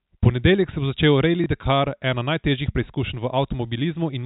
V ponedeljek se bo začel Reli Dakar, ena najtežjih preizkušenj v avtomobilizmu in